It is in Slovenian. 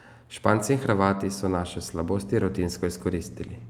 Španci in Hrvati so naše slabosti rutinsko izkoristili.